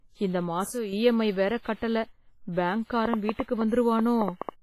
இந்த மாசம் இஎம்ஐ வேற கட்டல பேங்க்காரன் வீட்டுக்கு வந்துருவானோ!